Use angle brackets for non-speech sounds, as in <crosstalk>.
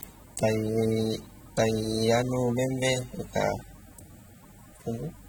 <hesitation> tai-tai anu bembe ka.